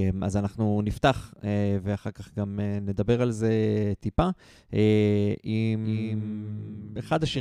אז אנחנו נפתח אה, ואחר כך גם נדבר על זה טיפה, עם אחד